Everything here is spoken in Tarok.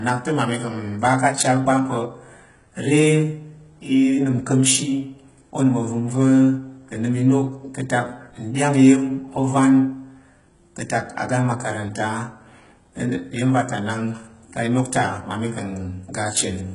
nak te mmami ka’ mɓa ka̱ achal kpa̱ pa̱, re t nəmte, i ɗom iya̱n ɗom ka̱kul mmwa nɗom ka̱she apambin va̱ta̱, nna’ nak te mmami ka’ mɓa ka̱ achal kpa̱ pa̱ re t nəmnka̱mshi onəm ovəngva̱ ka̱ nəm inok ka̱tak ndy’ang iya̱n ovan ka̱tak oga amakaranta a’. Iya̱n va ta nang ka̱ inokta mmami ka̱ ngga achen